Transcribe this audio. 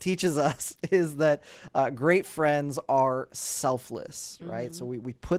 teaches us is that uh, great friends are selfless, right? Mm-hmm. So we, we put